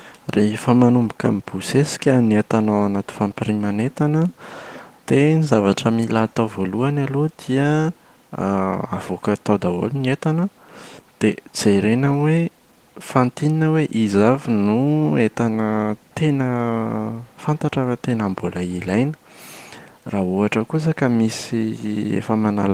Rehefa manomboka mibosesika ny entana ao amin’ny fampiriman’entana dia ny zavatra mila atao voalohany aloha dia avoaka tao daholo ny entana an dia jerena hoe fantinina hoe iza avy no entana tena fantatra fa tena mbola ilaina. Raha ohatra kosa ka misy efa